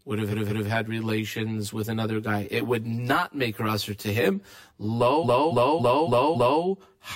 would have had relations with another guy, it would not make her usher to him. Lo